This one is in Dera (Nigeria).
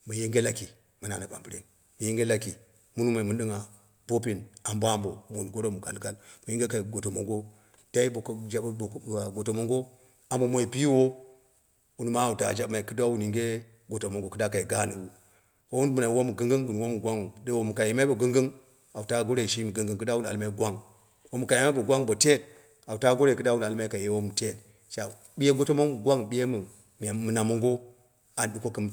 Mu yinge laki, mɨ yinge laki mini moi ɓambɨren, moi bimma, mu yinge laki dopin ambo ambo gɨn moin bimma mu yinge goto mongo da boko jabɨko ɗawa ambo moi biwo wuni ma awu taa jaɓɨmai kɨduwa wun yinge goto mongo kɨduwa ka gaan. Woi wun bina won gingging gɨn wom gwagnghu wom kai yimai bo gingging awu taa gloroi shimi gingging kɨda wun almai gwang bo kaiye wom teet awu ta goro me teet sha ɓiye goto mongo mina mongo a ɗɨman suko mɨ